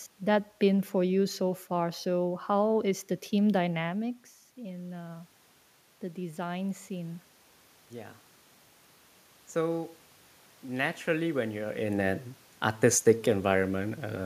that been for you so far? So, how is the team dynamics in uh, the design scene? Yeah. So, naturally, when you're in an artistic environment, uh,